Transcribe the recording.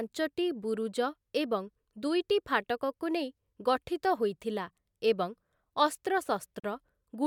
ପାଞ୍ଚଟି ବୁରୁଜ ଏବଂ ଦୁଇଟି ଫାଟକକୁ ନେଇ ଗଠିତ ହୋଇ ଥିଲା ଏବଂ ଅସ୍ତ୍ରଶସ୍ତ୍ର,